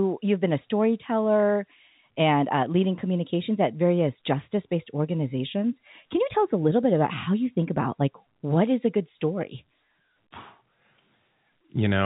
you've been a storyteller and uh, leading communications at various justice based organizations. Can you tell us a little bit about how you think about like what is a good story? You